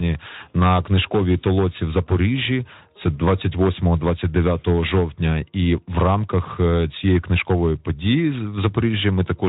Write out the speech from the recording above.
на книжковій толоці в Запоріжжі. Це 28-29 жовтня. І в рамках е, цієї книжкової події в Запоріжжі ми також